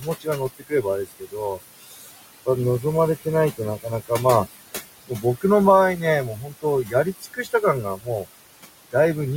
持ちが乗ってくればあれですけどぱ望まれてないとなかなかまあもう僕の場合ねもう本当やり尽くした感がもうだいぶ